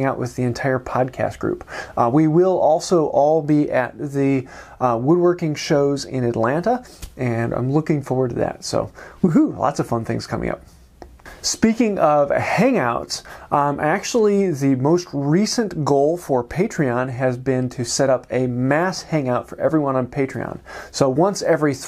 out with the entire podcast group. Uh, we will will also all be at the uh, woodworking shows in Atlanta, and I'm looking forward to that. So, woohoo, lots of fun things coming up. Speaking of Hangouts, um, actually, the most recent goal for Patreon has been to set up a mass Hangout for everyone on Patreon. So once every